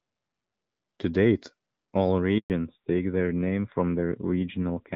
To date, all regions take their name from their regional